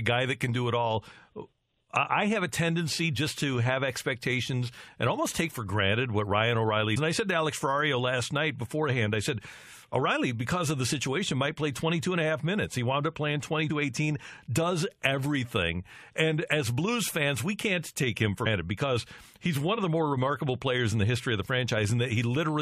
guy that can do it all, I have a tendency just to have expectations and almost take for granted what Ryan O'Reilly And I said to Alex Ferrario last night beforehand, I said, O'Reilly, because of the situation, might play 22 and a half minutes. He wound up playing 22 18, does everything. And as Blues fans, we can't take him for granted because he's one of the more remarkable players in the history of the franchise and that he literally,